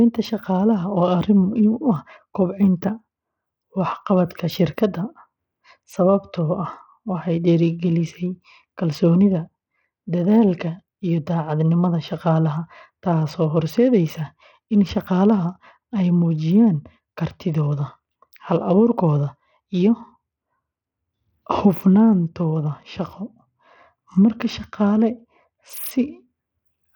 shaqaalaha waa arrin muhiim u ah kobcinta waxqabadka shirkadda, sababtoo ah waxay dhiirrigelisaa kalsoonida, dadaalka iyo daacadnimada shaqaalaha, taasoo horseedaysa in shaqaalaha ay muujiyaan kartidooda, hal-abuurkooda iyo hufnaantooda shaqo. Marka shaqaale si